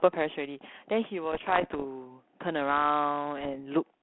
open parachute already then he will try to turn around and look